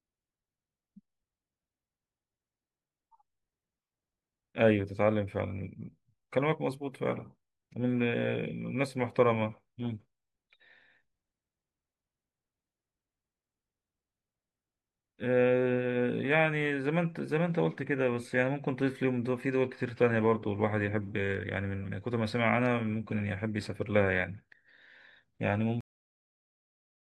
ايوه تتعلم فعلا كلامك مظبوط فعلا من آه، الناس المحترمة مم. آه، يعني زي ما انت زي ما انت قلت كده بس يعني ممكن تضيف ليهم دول في دول كتير تانية برضو الواحد يحب يعني من كتر ما سمع عنها ممكن يحب يسافر لها يعني يعني ممكن